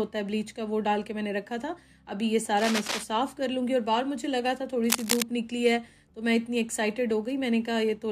होता है ब्लीच का वो डाल के मैंने रखा था अभी ये सारा मैं इसको साफ़ कर लूँगी और बाहर मुझे लगा था थोड़ी सी धूप निकली है तो मैं इतनी एक्साइटेड हो गई मैंने कहा ये तो